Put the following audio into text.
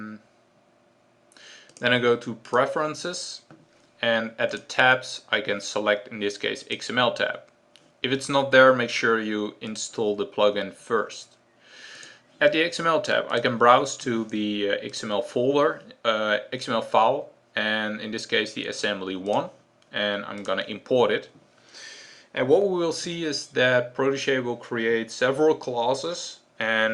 then I go to preferences and at the tabs I can select in this case XML tab if it's not there, make sure you install the plugin first. At the XML tab, I can browse to the uh, XML folder, uh, XML file, and in this case the assembly one, and I'm gonna import it. And what we will see is that Protege will create several classes and